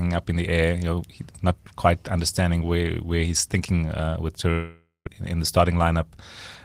hanging up in the air. You know, not quite understanding where where he's thinking uh, with Torreira in, in, the starting lineup.